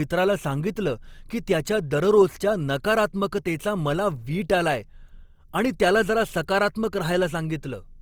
मित्राला सांगितलं की त्याच्या दररोजच्या नकारात्मकतेचा मला वीट आलाय आणि त्याला जरा सकारात्मक रहायला सांगितलं.